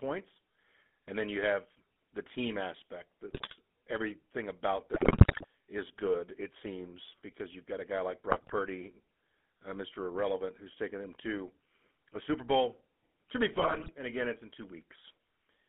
points. And then you have the team aspect that's everything about them is good, it seems, because you've got a guy like Brock Purdy, uh, Mr. Irrelevant, who's taken them to a Super Bowl. Should be fun. And again, it's in two weeks.